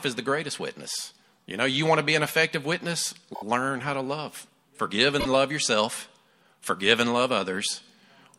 is the greatest witness. You know, you want to be an effective witness? Learn how to love. Forgive and love yourself, forgive and love others,